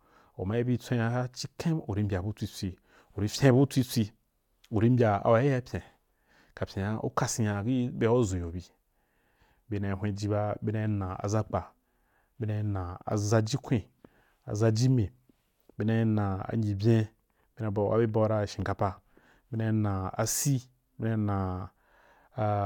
u ma bi tswen aga u ri mbya bu tswi tswi u ri fyen bu tswitswi u ri a wayaya pyen kapyen u kasen ya byea u dʒuu o bi be na hwenji ba ba, bena nna aʒakpa, be na nna aʒajikwen, aʒajinu, nema nna a ngyibyen waa be baura shinkapa, bena nna asi bena a